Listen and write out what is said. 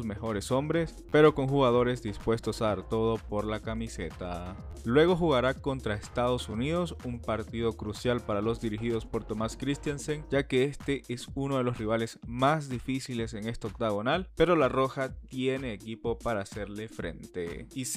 mejores hombres, pero con jugadores dispuestos a dar todo por la camiseta. Luego jugará contra Estados Unidos, un partido crucial para los dirigidos por Tomás Christiansen, ya que este es uno de los rivales más difíciles difíciles en este octagonal, pero la Roja tiene equipo para hacerle frente y